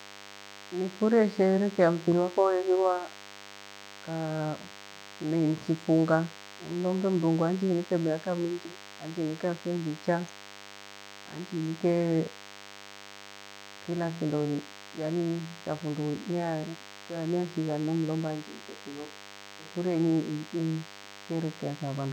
Nifurie isheherekea mfiri wakwa weghirwa nichifunga nimlombe mrungu anjinike miaka mingi, anjinike afya njiacha. Anjinike kila kindo, yani thafunduniyashigha namlomba anjinike kuyo, thifurienyi isheherekea tha yandu